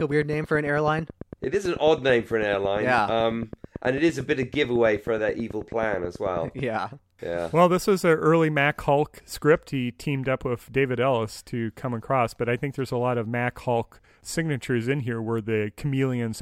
a weird name for an airline? It is an odd name for an airline. Yeah. Um, and it is a bit of giveaway for their evil plan as well. yeah. Yeah. Well, this was an early Mac Hulke script. He teamed up with David Ellis to come across, but I think there's a lot of Mac Hulke signatures in here where the chameleons